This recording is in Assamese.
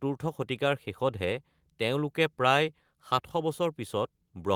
চতুৰ্থ শতিকাৰ শেষত তেওঁলোকে প্ৰায় ৭০০ বছৰ পিছত